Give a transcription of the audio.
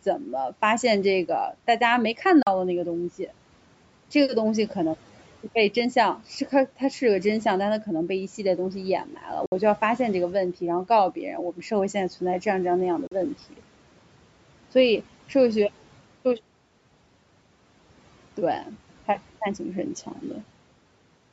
怎么发现这个大家没看到的那个东西，这个东西可能被真相是它它是个真相，但它可能被一系列东西掩埋了，我就要发现这个问题，然后告诉别人我们社会现在存在这样这样那样的问题。所以社会学，就对，它探性是很强的。